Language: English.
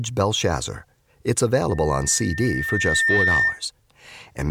Belshazzar it's available on CD for just $4. And